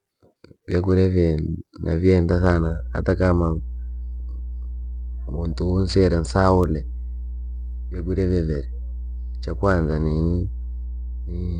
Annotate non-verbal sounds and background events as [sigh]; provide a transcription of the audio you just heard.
vyakunya vye [hesitation] navyenda sana hata kama, [hesitation] muntu unsire nsaule, vyakurya vyevye, chakwanza ni- ni-